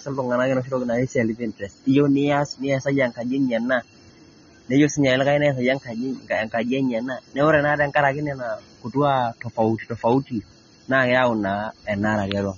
sii iltung'anak enoshi toki naji self-interest iyeu nias, niasaki enkaji inyi ena neyeu sinye olikai neasaki enkaji enye ena neeku ore naa tenkaraki nena kukua tofauti tofauti naake eyau naa enara tiatua